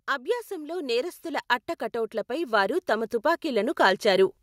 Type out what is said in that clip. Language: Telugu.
అభ్యాసంలో నేరస్తుల అట్ట కటౌట్లపై వారు తమ తుపాకీలను కాల్చారు.